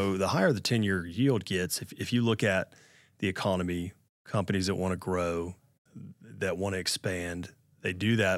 the higher the ten year yield gets, if if you look at the economy, companies that want to grow, that want to expand, they do that